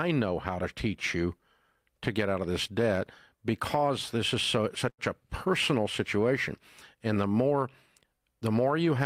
know how to teach you to get out of this debt because this is so, such a personal situation. And the more the more you have